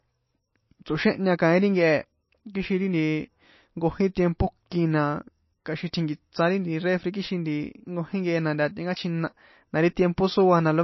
tso̱xéhña kaín ti nkehe e kixin ri nti nkojin tiempo iki na kjaxin tjinkiṭsa ri refri kixin nkojin nkehe na ntaha tꞌinkachjina na ri tiempo sóá na lo